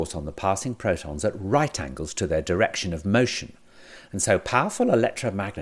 on the passing protons at right angles to their direction of motion, and so powerful electromagnets